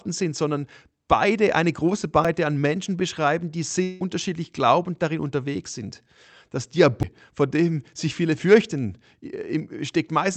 sind, sondern beide eine große Bandbreite an Menschen beschreiben, die sehr unterschiedlich glaubend darin unterwegs sind das Diabolische, vor dem sich viele fürchten, steckt meistens